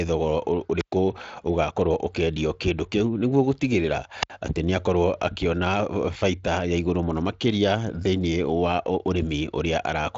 thogora ũrĩkũ ũgakorwo ũkĩendio kĩndũ kĩu. Nĩguo gũtigĩrĩra atĩ nĩ akorwo akĩona baita ya igũrũ mũno makĩria thĩiniĩ wa ũrĩmi ũrĩa arakorwo